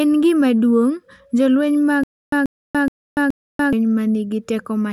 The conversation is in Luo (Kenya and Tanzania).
En gima duong’. Jolweny mag jolweny ma nigi teko